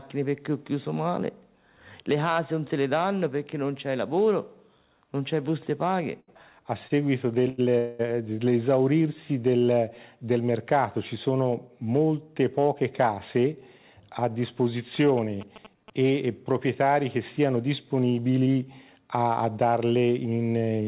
macchine perché ho chiuso male, le case non te le danno perché non c'è lavoro, non c'è buste paghe a seguito del, dell'esaurirsi del, del, mercato. Ci sono molte poche case a disposizione e proprietari che siano disponibili a, a darle in, in,